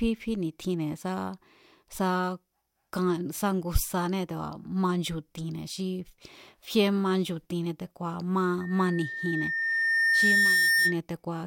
fí, fí ni̱tjinne̱ sá sá kan sá ngu sané te̱ku̱a̱ ma nchu̱ti̱nne̱ xi fie ma nchu̱ti̱nne̱ te̱ku̱a̱ ma mani̱ji̱nne̱, xi mani̱ji̱nne̱ te̱ku̱e̱